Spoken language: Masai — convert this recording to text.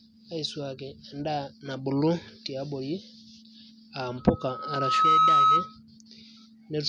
aisuaki endaa nabulu tiabori aa mpuka arashu ay daa ake netum